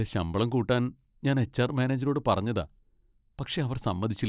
ശമ്പളം കൂട്ടാൻ ഞാൻ എച്ച്.ആർ. മാനേജറോട് പറഞ്ഞതാ, പക്ഷെ അവർ സമ്മതിച്ചില്ല.